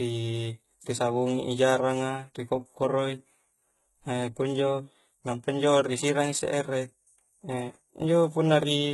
ki sabungi jaranga ri kokkoro i kunjo nampa injo risirang isse ere injo punna ri